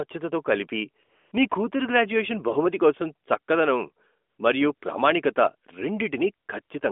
స్వచ్ఛతతో కలిపి, మీ కూతురి గ్రాడ్యుయేషన్ బహుమతి కోసం చక్కదనం మరియు ప్రామాణికత రెండింటినీ ఖచ్చితంగా